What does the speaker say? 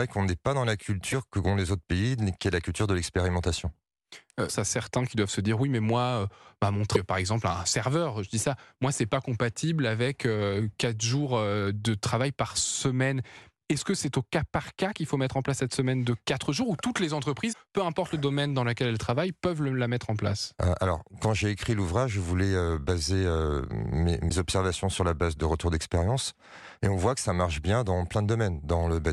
qu'on n'est pas dans la culture que qu'ont les autres pays, qui est la culture de l'expérimentation. Euh, pense à certains qui doivent se dire oui, mais moi, euh, bah, mon par exemple, un serveur, je dis ça, moi, c'est pas compatible avec 4 jours de travail par semaine. Est-ce que c'est au cas par cas qu'il faut mettre en place cette semaine de 4 jours ou toutes les entreprises, peu importe le domaine dans lequel elles travaillent, peuvent la mettre en place euh, Alors, quand j'ai écrit l'ouvrage, je voulais euh, baser euh, mes, observations sur la base de retour d'expérience. Et on voit que ça marche bien dans plein de domaines, dans le